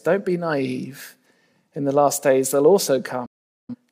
don't be naive. In the last days, there'll also come